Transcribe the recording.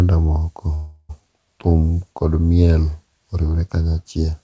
moko, thum kod miel oriwre kanyachiel,